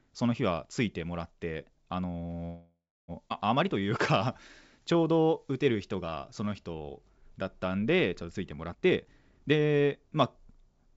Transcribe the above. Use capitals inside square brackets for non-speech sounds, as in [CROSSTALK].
その日はついてもらって、あのー、あ、あまりというか [LAUGHS] ちょうど打てる人がその人だったんでちょっとついてもらってでまあ